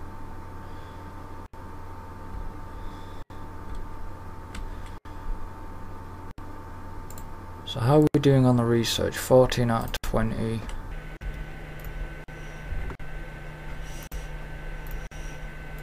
So how are we doing on the research? 14 out of 20.